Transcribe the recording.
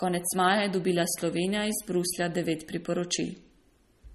Konec maja je dobila Slovenija iz Bruslja devet priporočil.